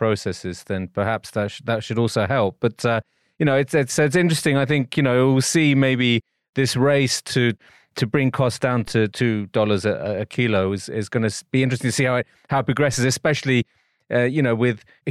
processes, then perhaps that sh- that should also help. But uh, you know, it's it's it's interesting. I think you know we'll see maybe this race to to bring costs down to two dollars a kilo is is going to be interesting to see how it how it progresses, especially. Uh, you know, with a